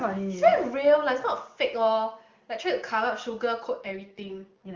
this one is real lah it's not fake orh like try to cover the sugar coat everything